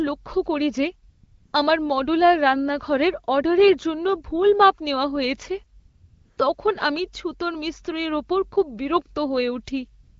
লক্ষ করি যে আমার মডুলার রান্নাঘরের অর্ডারের জন্য ভুল মাপ নেওয়া হয়েছে, তখন আমি ছুতোর মিস্ত্রির উপর খুব বিরক্ত হয়ে উঠি।